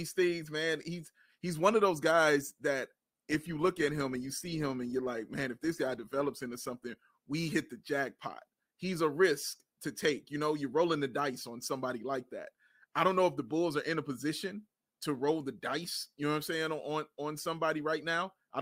these things, man. He's he's one of those guys that if you look at him and you see him and you're like, man, if this guy develops into something, we hit the jackpot. He's a risk to take. You know, you're rolling the dice on somebody like that. I don't know if the Bulls are in a position to roll the dice, you know what I'm saying, on on somebody right now. I